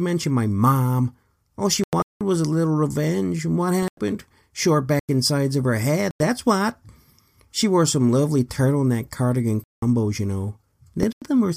mention my mom. All she was a little revenge, and what happened? Short back and sides of her head, that's what. She wore some lovely turtleneck cardigan combos, you know. Knitted them